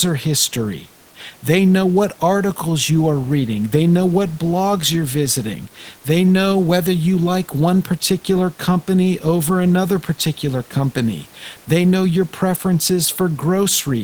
history. They know what articles you are reading. They know what blogs you're visiting. They know whether you like one particular company over another particular company. They know your preferences for groceries.